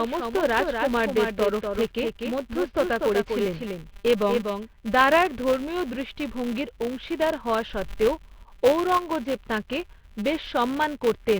সমস্ত রাজকুমারদের তরফ থেকে মধ্যস্থতা করেছিলেন, এবং দারার ধর্মীয় দৃষ্টিভঙ্গির অংশীদার হওয়া সত্ত্বেও, ঔরঙ্গজেব তাঁকে বেশ সম্মান করতেন।